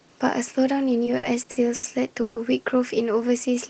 but A slowdown in U S deals led to weak growth in overseas